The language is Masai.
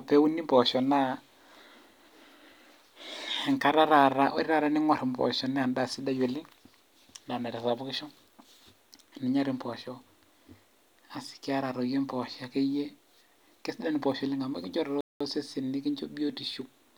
peuni mpoosho naa, enkata taata ore taata ening'or impoosho nendaa sidai oleng, endaa naitasapukisho, eninya ti mpoosho asi keeta toi mpoosho akeyie kesidan impoosho oleng amu ekincho tosesen nikincho biotisho,